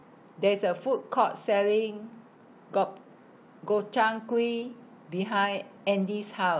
There IS A Food Court Selling Gob Gobchang Gui behind Andy's House